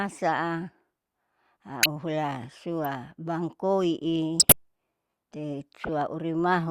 masa a auhula sua bangkoi i te sua urimahu